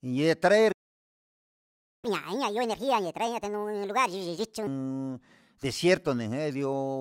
nde traer ni iña ña yo'o energia ya traer nuu lugar ndeninichón nundecierto nejen ihó